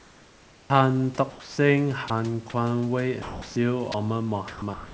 Tan Tock Seng Han Guangwei Syed Omar Mohamed